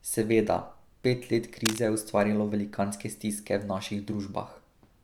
Seveda, pet let krize je ustvarilo velikanske stiske v naših družbah.